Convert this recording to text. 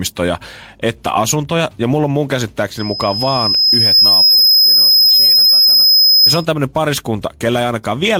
toimistoja että asuntoja. Ja mulla on mun käsittääkseni mukaan vaan yhdet naapurit, ja ne on siinä seinän takana. Ja se on tämmöinen pariskunta, kellä ei ainakaan vielä